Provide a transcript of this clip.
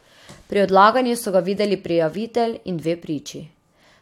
Pri odlaganju so ga videli prijavitelj in dve priči.